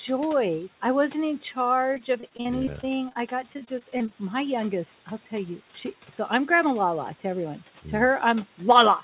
enjoy. I wasn't in charge of anything. Yeah. I got to just, and my youngest, I'll tell you, she, so I'm Grandma Lala to everyone. To mm. her, I'm Lala.